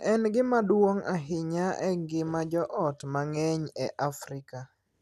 en gima duong' ahinya e ngima joot mang'eny e Afrika.